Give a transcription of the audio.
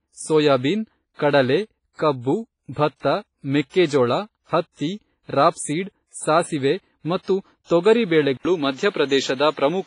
soybean, ಕಡಲೆ, ಕಬ್ಬು, ಭತ್ತ, ಮೆಕ್ಕೆ ಜೋಳ, ಹತ್ತಿ, ರಾಪ್ಸೀಡ್, ಸಾಸಿವೆ, ಮತ್ತು ತೊಗರಿ ಬೇಳೆಗಳು ಮಧ್ಯಪ್ರದೇಶದ ಪ್ರಮುಖ